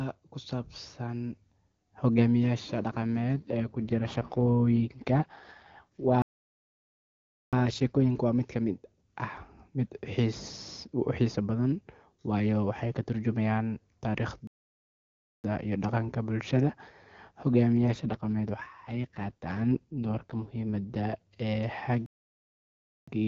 ku saabsan hogaamiyayaasha dhaqameed ee ku jira sheekooyinka waa mid aad u xiiso badan, waayo waxay ka tarjuntaan taariikhda iyo dhaqanka bulshada. Hogaamiyayaasha dhaqameed waxay qaataan doorka muhiimka ah ee hagidda